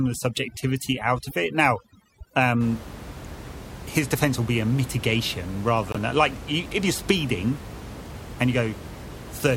of the subjectivity out of it. Now, um, his defense will be a mitigation rather than like you, if you're speeding and you go